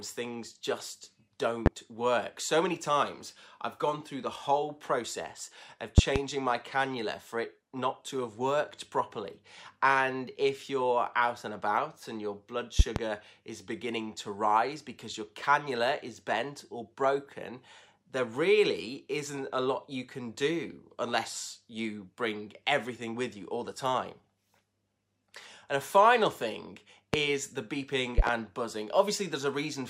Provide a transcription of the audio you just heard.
things just don't work. So many times I've gone through the whole process of changing my cannula for it not to have worked properly. And if you're out and about and your blood sugar is beginning to rise because your cannula is bent or broken, there really isn't a lot you can do unless you bring everything with you all the time. And a final thing is the beeping and buzzing. Obviously, there's a reason